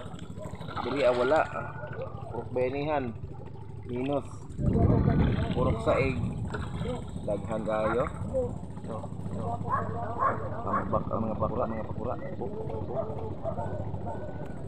Diri awala. Ah, ah. Purok benihan. Minus. Purok saig. Daghan kayo. Oh. tambak ama ngapa pula